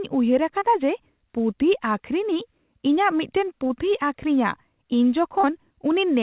ᱩᱭᱦᱟᱹᱨ ᱟᱠᱟᱫᱟ ᱡᱮ ᱯᱩᱛᱷᱤ ᱟᱹᱠᱷᱨᱤᱧᱤᱡ ᱤᱧᱟᱹᱜ ᱢᱤᱫᱴᱟᱝ ᱯᱩᱛᱷᱤᱭ ᱟᱹᱠᱷᱨᱤᱧᱟ ᱤᱧ ᱡᱚᱠᱷᱚᱱ ᱩᱱᱤᱧ